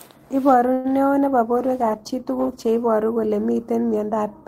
Iparu neo nepo porowek ap pich tuguk che iparu kole mito miandop